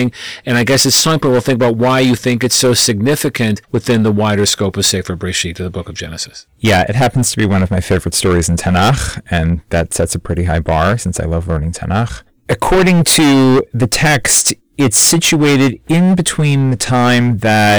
And I guess at some point we'll think about why you think it's so significant within the wider scope of Sefer to the book of Genesis. Yeah, it happens to be one of my favorite stories in Tanakh, and that sets a pretty high bar since I love learning Tanakh. According to the text, it's situated in between the time that